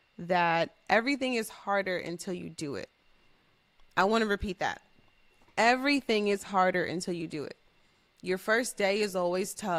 that everything is harder until you do it. I want to repeat that. Everything is harder until you do it. Your first day is always tough.